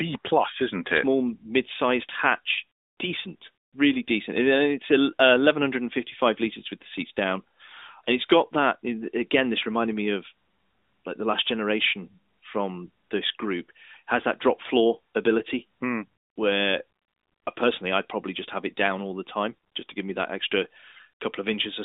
plus, isn't it? Small, mid-sized hatch, decent, really decent, and it's 1155 uh, liters with the seats down, and it's got that. Again, this reminded me of like the last generation from this group has that drop floor ability mm. where personally I'd probably just have it down all the time just to give me that extra couple of inches or